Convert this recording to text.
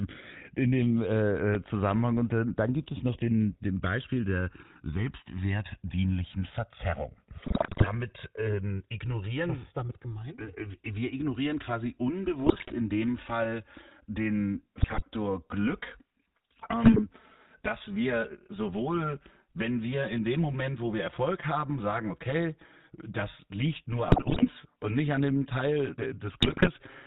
in dem äh, äh Zusammenhang. Und äh, dann gibt es noch den, den Beispiel der selbstwertdienlichen Verzerrung damit ähm, ignorieren. Was ist damit gemeint? Äh, wir ignorieren quasi unbewusst in dem Fall den Faktor Glück. Ähm, dass wir sowohl, wenn wir in dem Moment, wo wir Erfolg haben, sagen, okay, das liegt nur an uns und nicht an dem Teil des Glückes,